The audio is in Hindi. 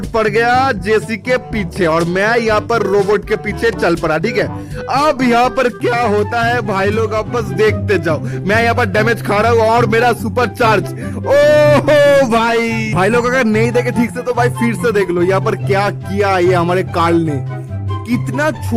पड़ गया जेसी के पीछे और मैं यहाँ पर रोबोट के पीछे चल पड़ा ठीक है अब यहाँ पर क्या होता है भाई लोग आप बस देखते जाओ मैं यहाँ पर डैमेज खा रहा हूँ और मेरा सुपर चार्ज ओहो भाई भाई लोग अगर नहीं देखे ठीक से तो भाई फिर से देख लो यहाँ पर क्या किया ये हमारे काल ने कितना